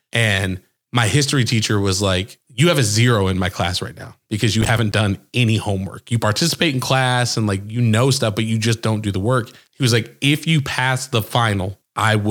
And my history teacher was like, You have a zero in my class right now because you haven't done any homework. You participate in class and like you know stuff, but you just don't do the work. He was like, If you pass the final, I